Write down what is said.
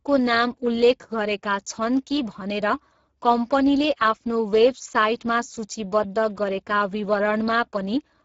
नाम उल्लेख गरेका छन् कि भनेर कम्पनीले आफ्नो वेबसाइटमा सूचीबद्ध गरेका विवरणमा पनि